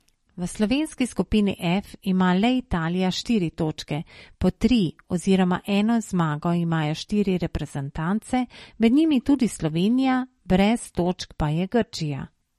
V slovenski skupini F ima le Italija štiri točke, po tri oziroma eno zmago imajo štiri reprezentance, med njimi tudi Slovenija, brez točk pa je Grčija.